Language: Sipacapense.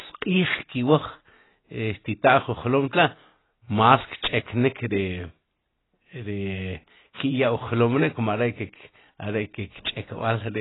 q'iij kiwaj e xtitaa jun jlom tla' más kch'eknik ri ri ki'yaw jloom ri kum are' ke' are'ke kch'akb'al ri'